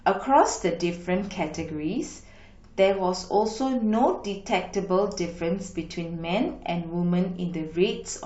across the different categories there was also no detectable difference between men and women in the rates